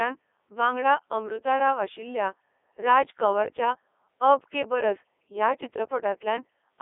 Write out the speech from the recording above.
वांगडा अमृता राव आशिल्ल्या, राज कंवराच्या 'अब के बरस' ह्या चित्रपटांतल्यान